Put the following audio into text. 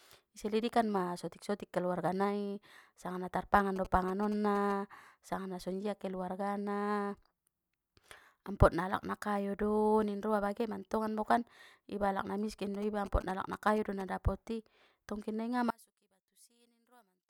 iselidikan ma sotik-sotik keluarga nai, sanga na tarpangan do panganon na, sanga na sonjia keluargana, ampot na alak na kayo do ning roa bagen mantongan bo kan iba alak na miskin do iba ampot alak na kayo do na dapot i tongkin nai nga masuk iba tu si ningroa